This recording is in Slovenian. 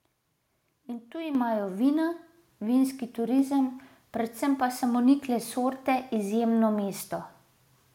In tu imajo vina, vinski turizem, predvsem pa samonikle sorte izjemno mesto.